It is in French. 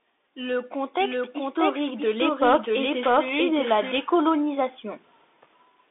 Le contexte historique de l'époque était celui de la décolonisation.